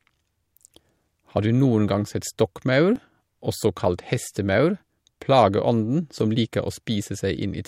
Har du noen gang sett stokkmaur, også kalt hestemaur, plageånden som liker å spise seg inn i